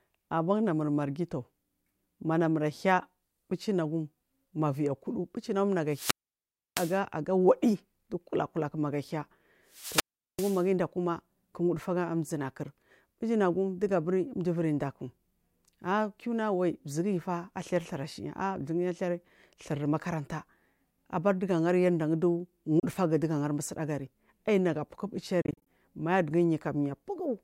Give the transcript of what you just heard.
Abang namur marghi toh namur hiya mbedi nagum ma viyi kudu nagu aga widi kulakulaku manage ahiya inda kuma ko wudu fagu amzunakur mbechi nagum mjar vuri daku ah kiuwuna wai zurguyifa athairi thur ashina zurgu athiyar itun makaranta abari yanda dugu angari wudufagu agari aiyi nagu paku mbichiri mayar dugu yuk am yapuku